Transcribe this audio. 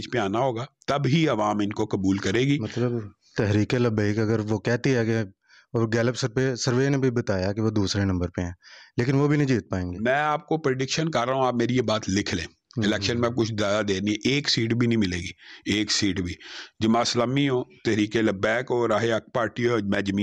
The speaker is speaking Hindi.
पे आना होगा तब ही आवाम इनको कबूल करेगी मतलब तहरीक लबैक अगर वो कहती है कि और गैलब सर्वे सर्वे ने भी बताया कि वो दूसरे नंबर पे हैं लेकिन वो भी नहीं जीत पाएंगे मैं आपको प्रडिक्शन कर रहा हूँ आप मेरी ये बात लिख लें हम्म। इलेक्शन में कुछ ज़्यादा देर नहीं एक सीट भी नहीं मिलेगी एक सीट भी जमा इस्लामी हो तहरीक लबैक हो राह अक पार्टी हो मैं